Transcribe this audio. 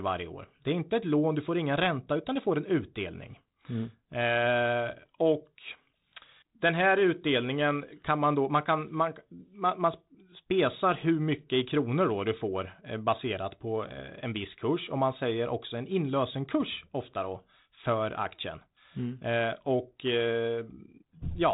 varje år. Det är inte ett lån, du får ingen ränta utan du får en utdelning. Mm. Eh, och den här utdelningen kan man då, man kan, man, man, man spesar hur mycket i kronor då du får eh, baserat på eh, en viss kurs och man säger också en inlösenkurs ofta då för aktien. Mm. Eh, och eh, ja,